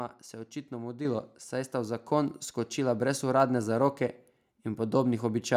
se je očitno mudilo, saj sta v zakon skočila brez uradne zaroke in podobnih